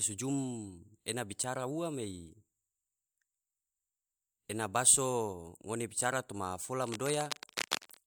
sujum ena bicara ua mei ena baso ngone bicara toma fola madoya